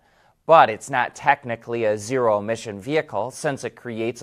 But it's not technically a zero emission vehicle since it creates